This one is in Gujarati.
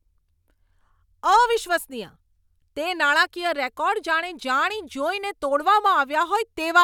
અવિશ્વસનીય! તે નાણાકીય રેકોર્ડ જાણે જાણીજોઈને તોડવામાં આવ્યા હોય તેવા